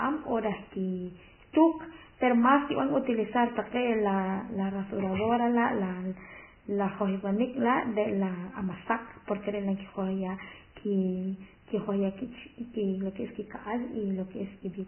o reh kituq pero más kib'an utilizar taqee' la rasuradora laa' la johyb'anik laa' re' la amasaq porque re' la nkijohyaa ki ki lo que es kika'al lo que es